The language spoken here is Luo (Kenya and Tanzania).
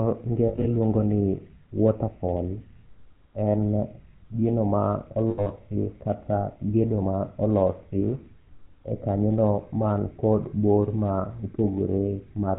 ngere luongo ni water fall en gino ma olosi kata gedo ma olosi e kanyono mankod bor ma opogore mar